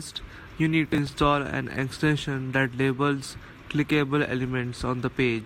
you need to install an extension that labels clickable elements on the page.